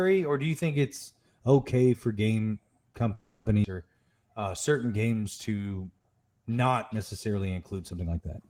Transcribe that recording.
or do you think it's okay for game companies or uh, certain games to not necessarily include something like that?